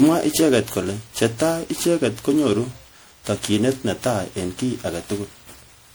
Kimwa icheket kole chetai icheket konyoru takyinet netai eng ki age tugul.